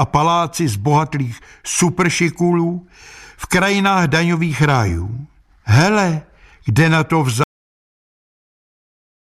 a paláci z bohatlých superšikulů v krajinách daňových rájů. Hele, kde na to vzal, z